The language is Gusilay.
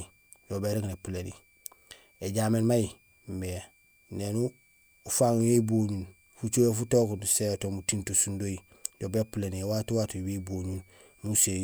yo bérég népuléni éjaméén may mé éni ufaaŋ yo éboñul fucoho yo futogut nusin yo to muting to sundohi yo bépuléni éwato wato yo béboñul imbu usin yo